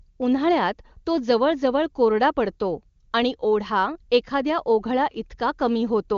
उन्हाळ्यात तो जवळजवळ कोरडा पडतो आणि ओढा एखाद्या ओघळाइतका कमी होतो.